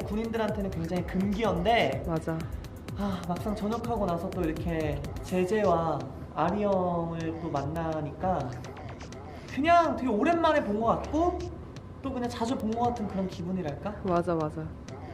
군인들한테는 굉장히 금기였는데 맞아 아, 막상 전역하고 나서 또 이렇게 제재와 아리 형을 또 만나니까 그냥 되게 오랜만에 본 것 같고 또 그냥 자주 본 것 같은 그런 기분이랄까? 맞아 맞아